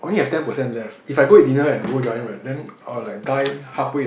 only have ten percent left if I go and dinner and go giant then I will like dying half way in